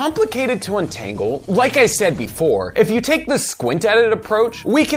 complicated to untangle, like I said before, if you take the squint at it approach, we can